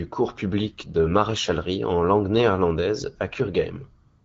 cours public de maréchalerie en langue néerlandaise à Cureghem.